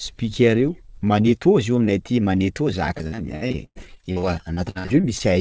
speaker io; magneto izy io aminay aty, magneto zaka zany hay! _x000D_ Ewa Anatinazy io zany misy